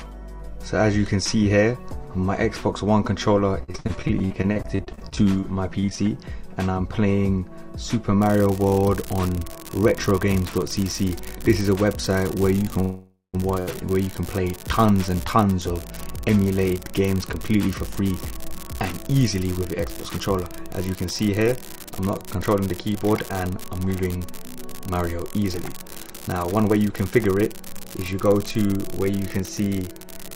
So as you can see here, my Xbox One controller is completely connected to my PC and I'm playing Super Mario World on retrogames.cc. This is a website where you can watch, where you can play tons and tons of emulate games completely for free and easily with the Xbox controller. As you can see here, I'm not controlling the keyboard and I'm moving Mario easily. Now, one way you configure it is you go to where you can see, where is it,